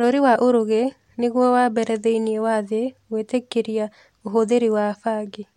Bũrũri wa Uruguay nĩguo wa mbere thĩinĩ wa thĩ gũitĩkĩria ũhũthĩri wa bangi.